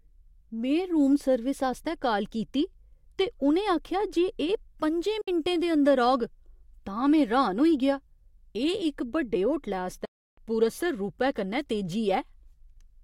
में room service आस्तै काल कीती ते उ'नें आखेआ जे एह् पंजें मिंटें दे अंदर औग तां में र्‌हान होई गेआ। एह् इक बड्डे होटलै आस्तै पुरअसर रूपै कन्नै तेजी ऐ!